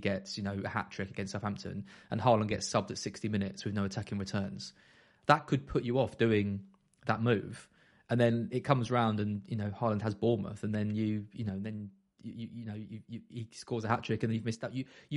gets you know a hat trick against Southampton, and Haaland gets subbed at sixty minutes with no attacking returns, that could put you off doing that move. And then it comes round, and you know Haaland has Bournemouth, and then you you know then you, you know you, you, he scores a hat trick and then you've missed out. You you've